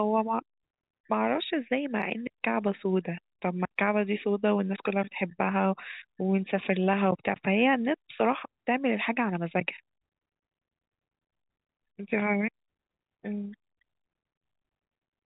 هو ما ما اعرفش ازاي مع ان الكعبه سوداء طب ما الكعبه دي سوداء والناس كلها بتحبها ونسافر لها وبتاع فهي الناس بصراحه بتعمل الحاجه على مزاجها انت فاهمه أمم،